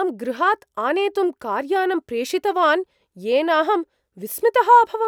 गृहात् आनेतुं कार्यानं प्रेषितवान्, येन अहं विस्मितः अभवम्।